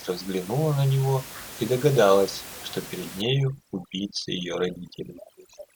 взглянула на него и догадалась, что перед нею убийца ее родителей.